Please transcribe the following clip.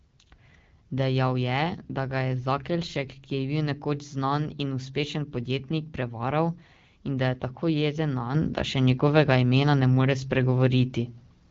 Dejal je, da ga je Zakelšek, ki je bil nekoč znan in uspešen podjetnik, prevaral in da je tako jezen nanj, da še njegovega imena ne more spregovoriti.